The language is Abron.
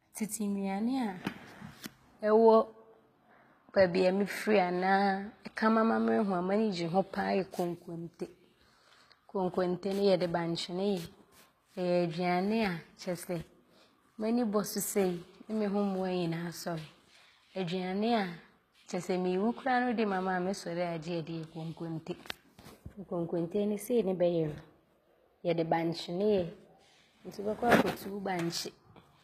Tete nnuane a, ɔwɔ baabi a mfiri anaa ɔka m’amammerɛ ho a m’ani gye ho pa ara yɛ konkonte. Konkonte no yɛde bankye ne yɛ. Ɔyɛ aduane a kyerɛ sɛ m’ani bɔ so sei ne nho mmoa nyinaa asɔre. Aduane a kyerɛ sɛ meewu koraa ne wode mam a mɛsɔre aagye adi yɛ konkonte. Konkonte no, sei ne bɛyɛ no, yɛde bankye ne yɛ nti wobɛkɔ akɔtu wo bankye.